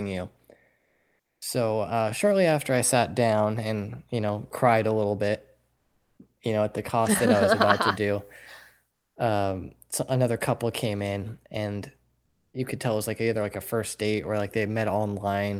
you. So uh, shortly after I sat down and, you know, cried a little bit, you know, at the cost that I was about to do, um, so another couple came in and you could tell it was like either like a first date or like they met online